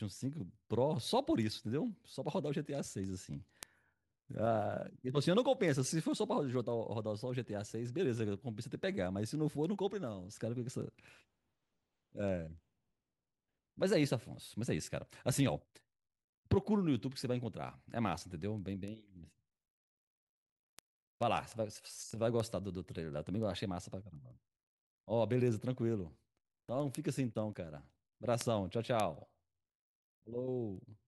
cinco Pro só por isso, entendeu? Só pra rodar o GTA seis assim. Ah, e tipo assim, não compensa. Se for só pra rodar, rodar só o GTA seis, beleza, compensa até pegar. Mas se não for, não compre, não. Os caras ficam com essa. É. Mas é isso, Afonso. Mas é isso, cara. Assim, ó, procura no YouTube que você vai encontrar. É massa, entendeu? Bem, bem. Vai lá, você vai, você vai gostar do, do trailer lá. Também eu achei massa pra caramba. Ó, beleza, tranquilo. Então, fica assim então, cara. Abração. Tchau, tchau. Falou.